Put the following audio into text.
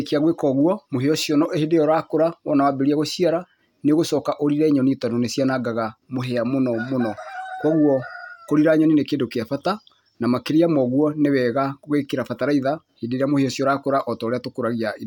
warĩkia gwĩka ũguo, mũhĩa ũcio, hĩndĩ ĩyo ũrakũra, o na waambĩrĩria gũciara, nĩũgũcoka ũrĩre nyoni tondũ nĩ cianangaga mũhĩa mũno mũno. Kũoguo kũrira nyoni nĩ kĩndũ kia bata, na makĩria ma ũguo nĩ wega gwĩkira bataraitha hĩndĩ ĩrĩa mũhĩa ũcio ũrakũra o ta ũrĩa tũkũragia